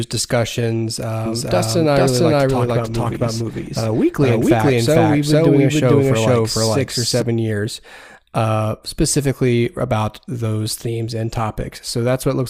discussions. Um, Dustin and I really like to talk about movies uh, weekly, in fact. So we've been doing a show for like six or seven years. Uh, specifically about those themes and topics. So that's what it looks